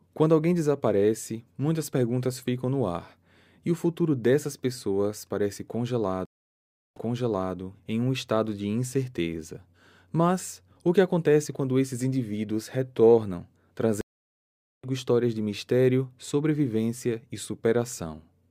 Quando alguém desaparece, muitas perguntas ficam no ar, e o futuro dessas pessoas parece congelado em um estado de incerteza. Mas o que acontece quando esses indivíduos retornam, trazendo histórias de mistério, sobrevivência e superação?